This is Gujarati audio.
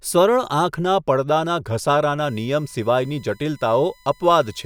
સરળ આંખના પડદાના ઘસારાના નિયમ સિવાયની જટિલતાઓ અપવાદ